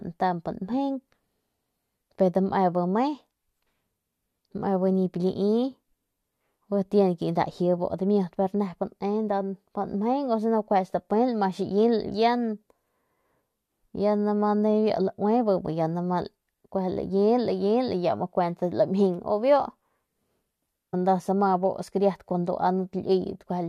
dame bi me bi nip lai bi tiene ke ne dimiut nep u si no kueje stapeul ma xiguiul ya ya mu nibiu laue ya mu kueje labiul ya mu kuent lamjin u biu nda sama busk riat kuaju nduanat liyet bijiy